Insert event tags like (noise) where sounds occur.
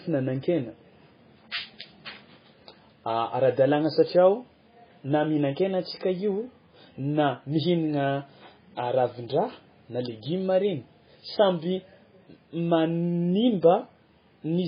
fihinanan-kena (noise) (hesitation) ara-dalàna satria o na mihinan-kena antsika io na mihinagna a ravin-draha na legioma regny samby manimba ny